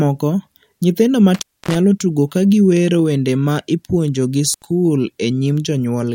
mamoko, nyithindo nyalo tugo ka giwero wende ma ipuonjogi skul e nyim jonyuolgi.